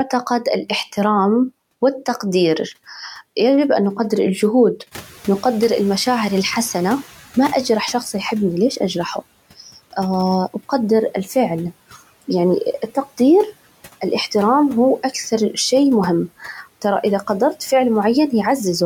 معتقد الإحترام والتقدير يجب أن نقدر الجهود، نقدر المشاعر الحسنة، ما أجرح شخص يحبني، ليش أجرحه؟ أقدر الفعل، يعني التقدير والإحترام هو أكثر شيء مهم، ترى إذا قدرت فعل معين يعززه،